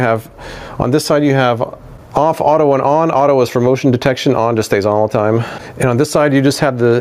have, on this side you have off auto and on. Auto is for motion detection, on just stays on all the time. And on this side, you just have the